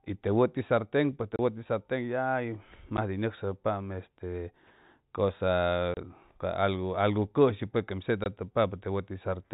y te wʉti sarten pues te wʉti sarten ya majde hʉy nʉcsajpaam este cosa ca algu algu cʉshi pues quem setatʉpapʉ te wʉti sarten